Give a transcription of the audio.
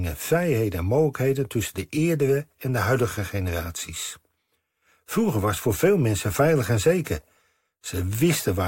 vrijheden en mogelijkheden tussen de eerdere en de huidige generaties. Vroeger was voor veel mensen veilig en zeker. Ze wisten waar